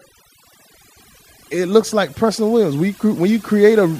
it looks like Preston Williams. We when you create a